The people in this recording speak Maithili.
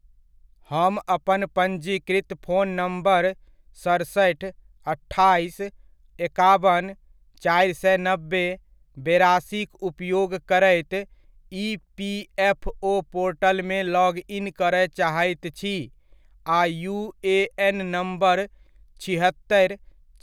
हम अपन पञ्जीकृत फोन नम्बर सतसठि, अठाइस, एकाबन, चारि सए नब्बे, बेरासीक उपयोग करैत ईपीएफओ पोर्टलमे लॉग इन करय चाहैत छी आ यूएएन नम्बर छिहत्तरि,